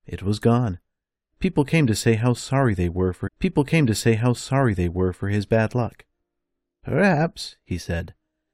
It was gone. People came to say how sorry they were for his bad luck. Perhaps, he said,